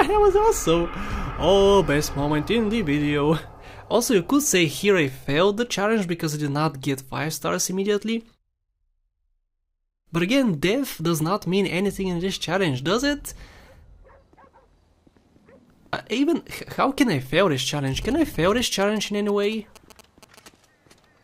that was awesome. Oh, best moment in the video. Also, you could say here I failed the challenge because I did not get 5 stars immediately. But again, death does not mean anything in this challenge, does it? Uh, even, how can I fail this challenge? Can I fail this challenge in any way?